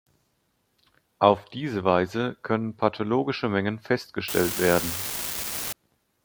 Auf diese Weise können pathologische Mengen festgestellt werden.